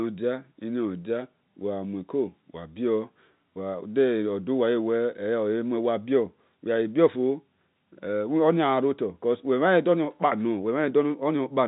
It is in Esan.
odia uwagha mueko uwa bion de odowa we-eyohebiomie-wigibion cos uwe mhanhen donikpanor